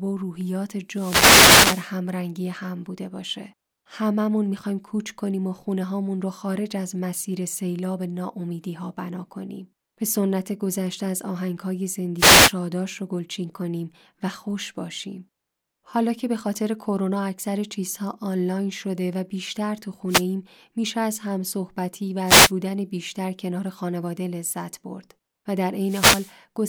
و روحیات جامعه در همرنگی هم بوده باشه. هممون میخوایم کوچ کنیم و خونه هامون رو خارج از مسیر سیلاب ناامیدی ها بنا کنیم. به سنت گذشته از آهنگ های زندگی شاداش رو گلچین کنیم و خوش باشیم. حالا که به خاطر کرونا اکثر چیزها آنلاین شده و بیشتر تو خونه ایم میشه از همصحبتی و از بودن بیشتر کنار خانواده لذت برد. و در عین حال